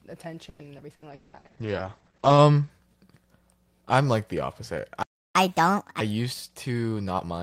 attention and everything like that. Yeah. Um I'm like the opposite. I don't. I used to not